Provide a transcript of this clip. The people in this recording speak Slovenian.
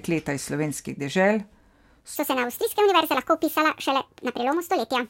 dekleta iz slovenskih dežel, so se na avstrijske univerze lahko vpisala šele na prelomu stoletja.